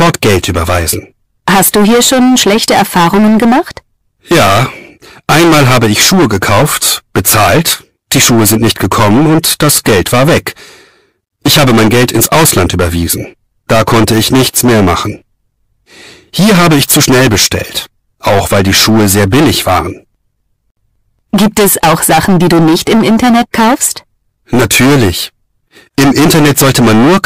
sofort Geld überweisen? Hast du hier schon schlechte Erfahrungen gemacht? Ja. Einmal habe ich Schuhe gekauft, bezahlt, die Schuhe sind nicht gekommen und das Geld war weg. Ich habe mein Geld ins Ausland überwiesen. Da konnte ich nichts mehr machen. Hier habe ich zu schnell bestellt, auch weil die Schuhe sehr billig waren. Gibt es auch Sachen, die du nicht im Internet kaufst? Natürlich. Im Internet sollte man nur